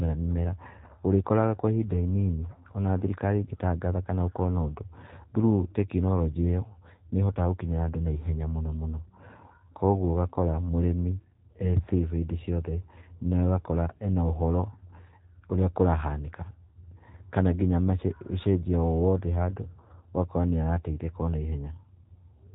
mĩmera, ũrĩkoraga kwa ihinda inini ona thirikari ĩngĩtangatha kana gũkorwo na ũndũ, through tekinoronjĩ ĩyo, nĩĩhotaga gũkinyĩra andũ naihenya mũno mũno. Kuoguo ũgakora mũrĩmi e safe hĩndĩ ciothe na ũgakora ena ũhoro ũrĩa kũrahanĩka. Kana nginya ũcenjia o wothe handũ, ũgakora nĩarateithĩka o naihenya.